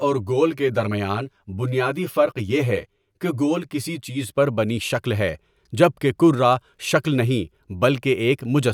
اور گول کے درمیان بنیادی فرق یه ہے که گول کسی چیز پر بنی شکل ہے جبکه کره شکل نهیں بلکه ایک